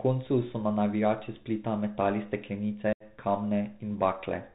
koncu so na navijače Splita metali steklenice, kamne in bakle.